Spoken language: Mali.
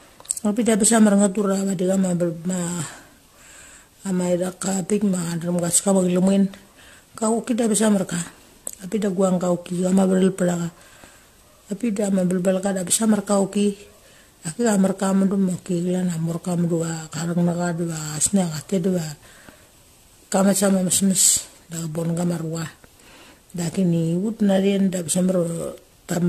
Abik da bes a mar nget ura vadi cha ma ama uthak kapik ma cha diem kates kama che lemen, ka choki da abes a mar ka. Apik da guanga choki chama vethei petha cha. Apik da ma bel balka da abes a mar ka choki. Choki amar ka mudu ma choki amor kachek nacha deva snia ka tet dava kamet sama mesmes de cha bon gama rucha. Da kene ut nache da bes mamar tame